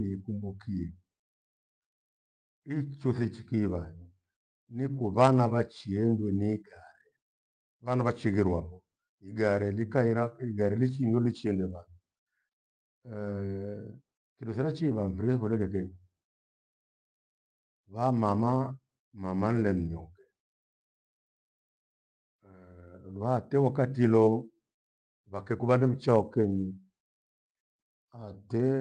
niikumbukie. Icho sechiki vaayi niku vana vachiedwe niigare, vana vachigherwaho igare likahera igare lichinyo lichiendera. Kindothi nachiivange dreva kuredengenyi va mama, mama nile mnyonghe luate wakatilo phakekuphande mchaho kenyi, ateeh